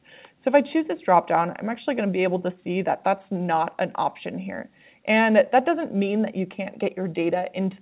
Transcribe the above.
So if I choose this dropdown, I'm actually going to be able to see that that's not an option here. And that doesn't mean that you can't get your data into